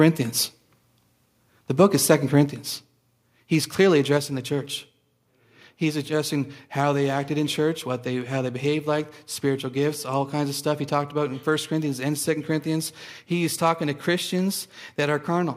Corinthians. The book is Second Corinthians. He's clearly addressing the church. He's addressing how they acted in church, what they, how they behaved like, spiritual gifts, all kinds of stuff he talked about in 1 Corinthians and 2 Corinthians. He's talking to Christians that are carnal.